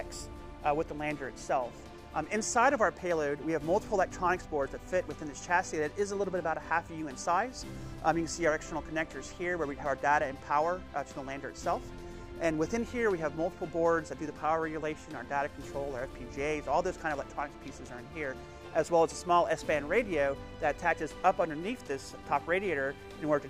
checks uh, with the lander itself. Um, inside of our payload, we have multiple electronics boards that fit within this chassis that is a little bit about a half a U in size. Um, you can see our external connectors here where we have our data and power uh, to the lander itself. And within here, we have multiple boards that do the power regulation, our data control, our FPGAs, all those kind of electronics pieces are in here, as well as a small S-band radio that attaches up underneath this top radiator in order to